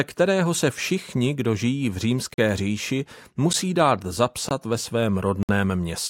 kterého se všichni, kdo žijí v římské říši, musí dát zapsat ve svém rodném městě.